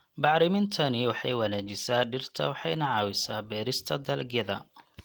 Bacrimintani waxay wanaajisaa dhirta waxayna caawisaa beerista dalagyada.